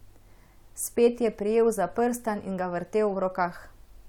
Spet je prijel za prstan in ga vrtel v rokah.